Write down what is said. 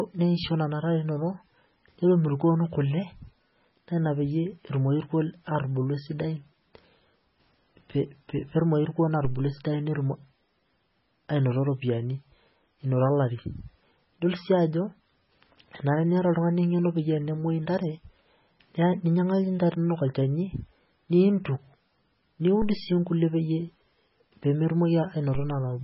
neisho nona tare inonok netum irkuon kule netum atubulu petumoki irkuon atubulu esidai inoto olari nidol si ajo inoto oltungani engeno metaa ore pemoyu ntare nincho ntare inonok olchani niud peyie pemetumoki ainoto nona